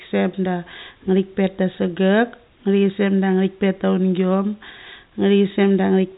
da ngatik ret da segek ngathisem da ngatik ret aungiom. Ngathisem da angatik